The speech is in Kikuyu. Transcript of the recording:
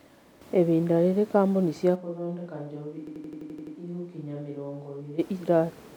Ihinda rĩrĩ, kambuni cia gũthondeka njohi igũkinya mĩrongo ĩrĩ